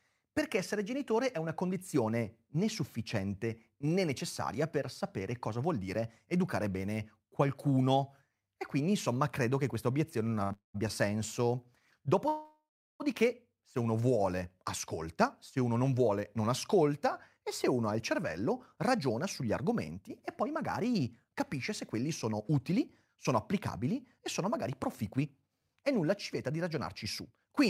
perché essere genitore è una condizione né sufficiente né necessaria per sapere cosa vuol dire educare bene qualcuno. E quindi, insomma, credo che questa obiezione non abbia senso. Dopodiché, se uno vuole, ascolta, se uno non vuole, non ascolta e se uno ha il cervello, ragiona sugli argomenti e poi magari capisce se quelli sono utili, sono applicabili e sono magari proficui. E nulla ci veta di ragionarci su.